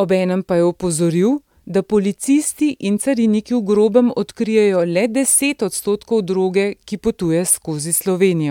Obenem pa je opozoril, da policisti in cariniki v grobem odkrijejo le deset odstotkov droge, ki potuje skozi Slovenijo.